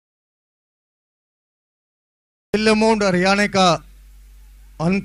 बिल्लू मुंड हरियाणा का